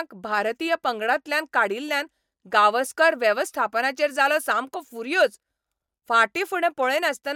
भारतीय पंगडांतल्यान काडिल्ल्यान गावस्कर वेवस्थापनाचेर जालो सामको फुर्योज. फाटीफुडें पळयनासतना